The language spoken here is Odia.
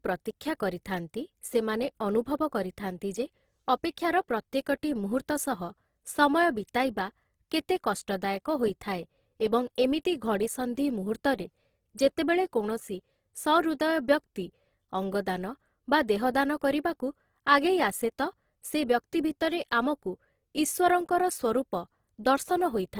ପ୍ରତୀକ୍ଷା କରିଥାନ୍ତି ସେମାନେ ଅନୁଭବ କରିଥାନ୍ତି ଯେ ଅପେକ୍ଷାର ପ୍ରତ୍ୟେକଟି ମୁହୂର୍ତ୍ତ ସହ ସମୟ ବିତାଇବା କେତେ କଷ୍ଟଦାୟକ ହୋଇଥାଏ ଏବଂ ଏମିତି ଘଡ଼ିସନ୍ଧି ମୁହୂର୍ତରେ ଯେତେବେଳେ କୌଣସି ସହୃଦୟ ବ୍ୟକ୍ତି ଅଙ୍ଗଦାନ ବା ଦେହଦାନ କରିବାକୁ ଆଗେଇଆସେ ତ, ସେ ବ୍ୟକ୍ତି ଭିତରେ ଆମକୁ ଈଶ୍ୱରଙ୍କର ସ୍ୱରୂପ ଦର୍ଶନ ହୋଇଥାଏ